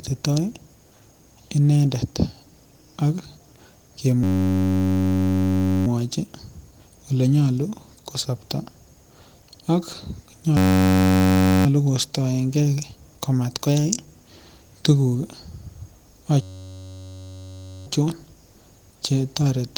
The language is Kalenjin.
kitoretitoi inendet ak kemwachi Ole nyolu ko sopto ak kostoenge komat koyai tuguk achon Che toreti